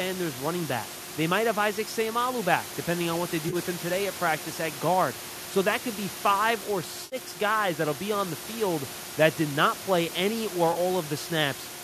Sanders, running back. They might have Isaac Seumalo back, depending on what they do with him today at practice at guard. So that could be five or six guys that'll be on the field that did not play any or all of the snaps